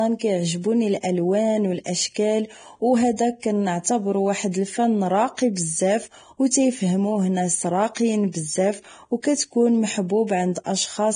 كيعجبوني الالوان و الاشكال و هداك كنعتبرو واحد الفن راقي بزاف و تيفهموم ناس راقيين بزاف و كتكون محبوب عند اشخاص